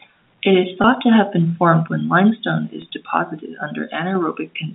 It is thought to have been formed when limestone is deposited under anaerobic